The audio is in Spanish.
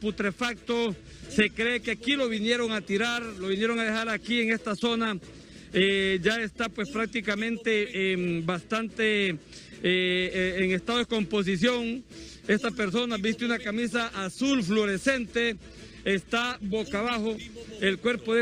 putrefacto, se cree que aquí lo vinieron a tirar, lo vinieron a dejar aquí en esta zona eh, ya está pues prácticamente em, bastante eh, eh, en estado de composición. Esta persona viste una camisa azul fluorescente, está boca abajo el cuerpo de